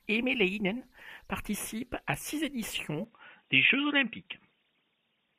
Hämäläinen participe à six éditions des Jeux olympiques.